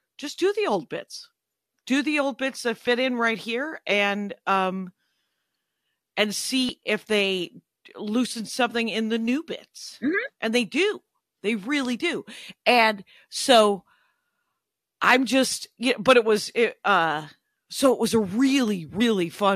just do the old bits do the old bits that fit in right here and um and see if they loosen something in the new bits mm-hmm. and they do they really do and so i'm just you know, but it was it, uh so it was a really really fun